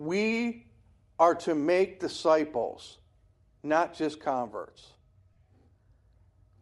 We are to make disciples, not just converts.